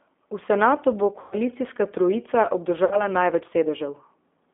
V senatu bo koalicijska trojica obdržala največ sedežev.